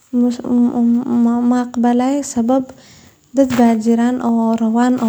oo bislaansho iyo dhadhan leh. Marka digaagga